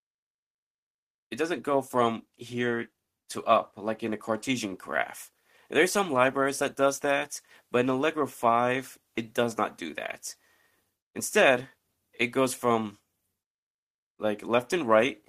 it doesn't go from here to up like in a Cartesian graph. There's some libraries that does that, but in Allegro 5, it does not do that. Instead, it goes from like left and right,